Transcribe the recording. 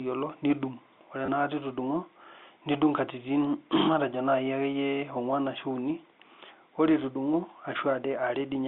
nidung ore itudungo nidung katitin uni ore itudungo are duo nai